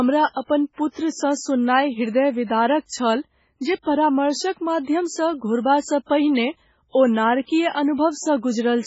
हमरा अपन पुत्रसँ सुननाइ हृदयविदारक छल जे परामर्शक माध्यमसँ घुरबासँ पहिने ओ नारकीय अनुभवसँ गुजरल